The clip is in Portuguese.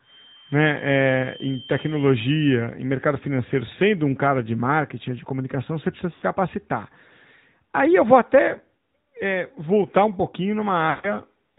né, é, em tecnologia, em mercado financeiro, sendo um cara de marketing, de comunicação, você precisa capacitar. Aí eu vou até é, voltar um pouquinho numa área